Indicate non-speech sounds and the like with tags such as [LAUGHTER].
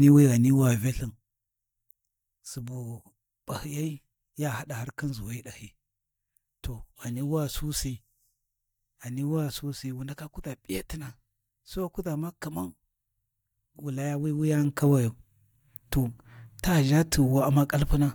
ƙiniwi wa Vya lthin, subu p’ahiyai ya hada har khin ʒuwi ɗahi, [NOISE] to ghani wa susi, ghani wa susi wu ndaka kuʒa P’iyatina, Sai wa kuʒa ma kaman wu laya wi wuyani kawayu, To, ta ʒha tighuwa U’ma kalpuna,